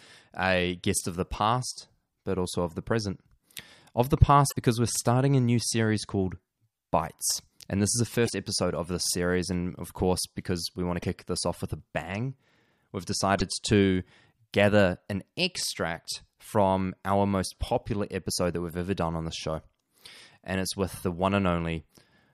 a guest of the past, but also of the present. Of the past, because we're starting a new series called Bites. And this is the first episode of this series. And of course, because we want to kick this off with a bang, we've decided to gather an extract from our most popular episode that we've ever done on the show. And it's with the one and only,